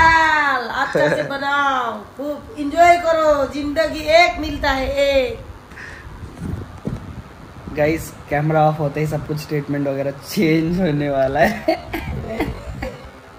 लाल अच्छा से बनाओ खूब एंजॉय करो जिंदगी एक मिलता है एक गाइस कैमरा ऑफ होते ही सब कुछ स्टेटमेंट वगैरह चेंज होने वाला है